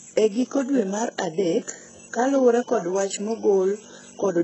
e giko dwe mar adek kaluwore kod wach mogol kod